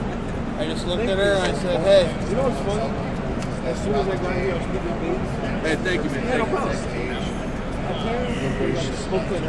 I just looked thank at her and I said, hey. You know what's funny? As soon as I got here, I was speaking beats. Hey, thank you, man. Yeah, no problem apparently like, spoken, had